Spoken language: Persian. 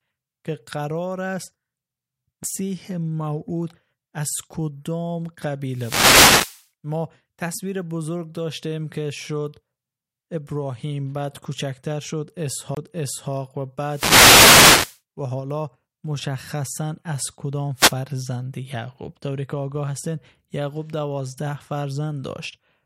که قرار است مسیح موعود از کدام قبیله باشه ما تصویر بزرگ داشتیم که شد ابراهیم بعد کوچکتر شد اسحاق و بعد یعقوب و حالا مشخصا از کدام فرزند یعقوب طوری که آگاه هستین یعقوب دوازده فرزند داشت